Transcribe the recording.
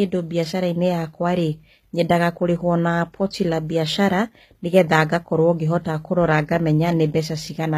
kĩndũ biashara-inĩ yakwarĩ nyendaga kurĩhwo na pochi la biashara nĩgetha ngakorwo ngĩhota kũrora ngona nĩ mbeca ciigana